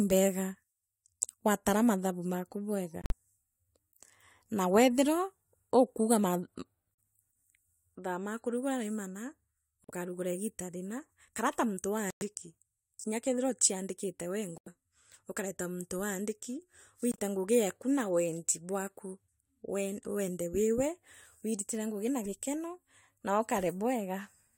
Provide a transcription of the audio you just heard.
imbega waatara mathabu maka bwega na weethira akuuga ma ma mathaa ma kurugura ii mara ukarugura igiita rina kara ta muntu aandiki wiite ngugi eku na wendi bwaku we wende wigwe wiritire ngugi na gikeno nookare bwega.